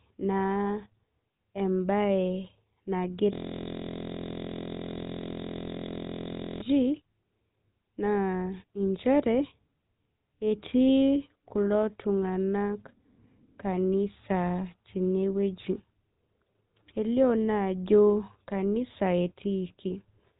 na embae nagira tenewueji na nchere etii kulo tunganak kanisa tenewueji elio naajo kanisa etiiki